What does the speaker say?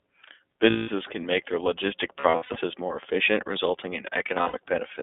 Businesses can make their logistic processes more efficient, resulting in economic benefits.